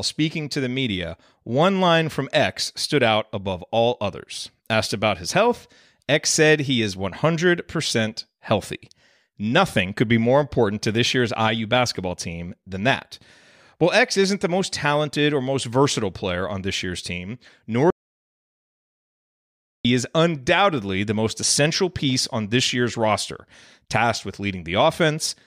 speaking to the media, one line from X stood out above all others. Asked about his health, X said he is 100% healthy. Nothing could be more important to this year's IU basketball team than that. Well, X isn't the most talented or most versatile player on this year's team, nor He is undoubtedly the most essential piece on this year's roster, tasked with leading the offense,